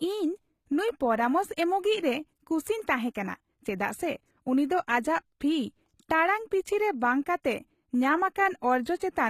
ᱤᱧ ᱱᱩᱭ ᱯᱚᱨᱟᱢᱚᱥ ᱮᱢᱚᱜᱤᱡᱽ ᱨᱮ ᱠᱩᱥᱤᱧ ᱛᱟᱦᱮᱸ ᱠᱟᱱᱟ ᱪᱮᱫᱟᱜ ᱥᱮ ᱩᱱᱤ ᱫᱚ ᱟᱡᱟᱜ ᱯᱷᱤ ᱴᱟᱲᱟᱝ ᱯᱤᱪᱷᱤ ᱨᱮ ᱵᱟᱝ ᱠᱟᱛᱮᱜ ᱧᱟᱢ ᱟᱠᱟᱱ ᱚᱨᱡᱚ ᱪᱮᱛᱟᱱ